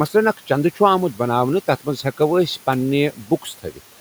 مثلن اَکھ چَندٕ چھُ آمُت بَناونہٕ تَتھ منٛز ہٮ۪کو أسۍ پَنٛنہِ بُکٕس تھٲیِتھ۔